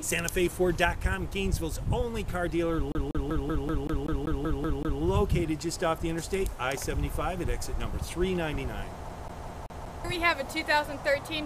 SantaFeFord.com, Gainesville's only car dealer located just off the interstate, I 75 at exit number 399. we have a 2013